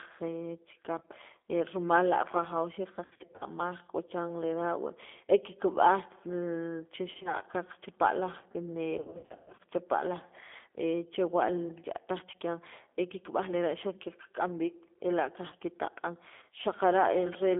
chikap rimal rajawxiik qaqeta'maj k'o chiran lera e kikb'aj che xa' qaqchapa' laj kinee' wa xa' qachapa' laj chewa' kiya'taj chikyan e kikb'aj lera' xa' qak'am b'iik ela' qajkitaq'an. Xaqara' e